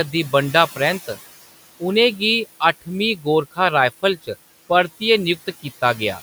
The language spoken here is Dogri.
दी बंडा परैंत्त, उʼनें गी अठमीं गोरखा राइफल्स च परतियै नियुक्त कीता गेआ।